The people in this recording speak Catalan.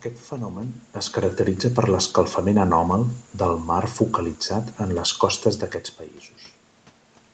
Aquest fenomen es caracteritza per l'escalfament anòmal del mar focalitzat en les costes d'aquests països.